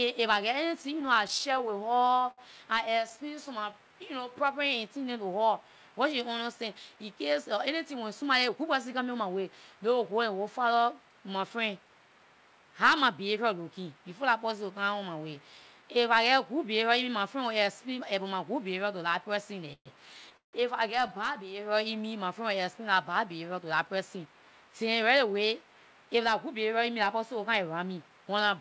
if I get anything ehn you know I share with her. I explain some my my problem and things to her where she understand. In case of anything, wen somebody- good person coming my way, they will go and find out from my friend how my behavior looking, before dah person will come on my way. If I get good behavior in me, my friend will explain about my behavior to dah person there. If I get bad behavior me, my friend will explain dah bad behavior to that person. Then right away, if dah good behavior in me dah person will come around me. When